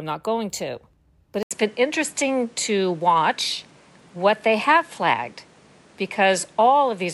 I'm not going to. But it's been interesting to watch what they have flagged because all of these